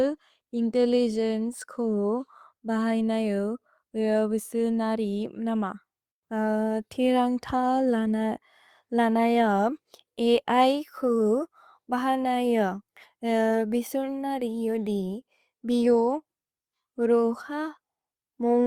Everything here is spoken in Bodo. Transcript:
इन्तेल्लिगेन्चे कु बहय्नयो बिओबिसुनरि नम। थिरन्ग्थ लनएयब् ऐ कु बहय्नयो। भिओबिसुनरि योदि बिओ रोह